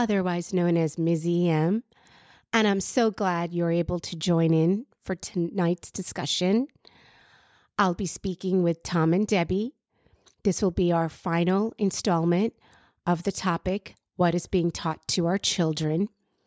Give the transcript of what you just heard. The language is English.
otherwise known as Ms. EM, and I'm so glad you're able to join in for tonight's discussion. I'll be speaking with Tom and Debbie. This will be our final installment of the topic, What is Being Taught to Our Children.